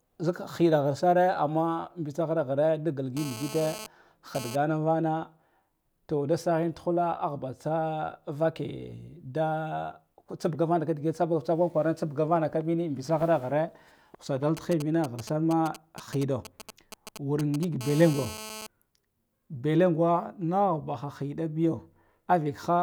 zik hida ghir sare amma mɓitsa ghe ghere da gilgin digite hiɗgane vana to da sahin tuhula ahba da tsa vake da tsabuga vanaka digen tsabaka kwaran kwara tsa bugan vanaka bini mbitsa ghire ghira hutsadal ti hiya mbine ghirsarma hi do wur ngig belengo, belengwa nah baha hida biyo a vekha